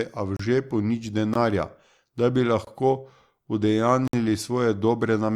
a v žepu nič denarja, da bi lahko udejanili svoje dobre